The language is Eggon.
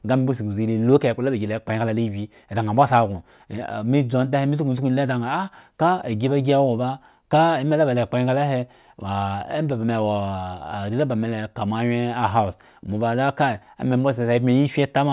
nga me sukun sa ba lu ka ekpla he si kpo ibi eda naa mbo asa go me dzu onda he me sukun sukun lu da ka agi ma gi wo baa ka eme ba le kpo engla he we me wo are la ba me le ka house ma kai bmyeyi si tama